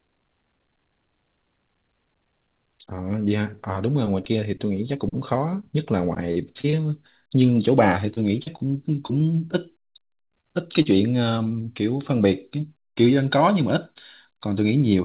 ờ vậy hả ờ đúng rồi ngoài kia thì tôi nghĩ chắc cũng khó nhất là ngoài phía nhưng chỗ bà thì tôi nghĩ chắc cũng cũng ít ít cái chuyện ờ, kiểu phân biệt cái- kiểu dân có nhưng mà ít còn tôi nghĩ nhiều